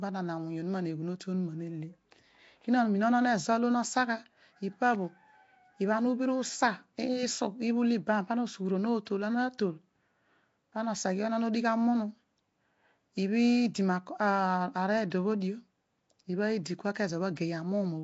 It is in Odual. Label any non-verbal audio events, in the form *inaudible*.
ana na awuuy onuma ne eghunoru onuna ne eghun otu- onuma na le, kir no min sa gha onon ezo olo no ipe bho ibha ana ubhira usa iisu, ibhul ibam pa ana na osughuron otol, atok pana oseghe onon odigh amunu ibha *unintelligible* idi ma red dobhu dio ibha idi kma keto bho age is amuum